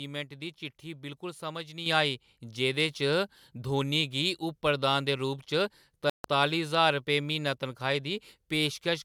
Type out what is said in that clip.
cement दी चिट्ठी बिल्कुल समझ निं आई जेह्दे च धोनी गी उप-प्रधान दे रूप च तरतालीं रपेंऽ म्हीना तन्खाही दी पेशकश